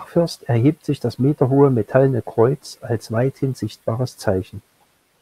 Dachfirst erhebt sich das meterhohe metallene Kreuz als weithin sichtbares Zeichen.